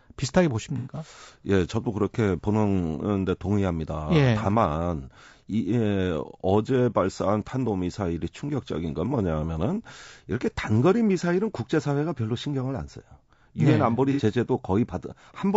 비슷하게 보십니까? 예, 저도 그렇게 보는데 동의합니다. 예. 다만 이 예, 어제 발사한 탄도 미사일이 충격적인 건 뭐냐면은 이렇게 단거리 미사일은 국제 사회가 별로 신경을 안 써요. 유엔 네. 안보리 제재도 거의 받은 한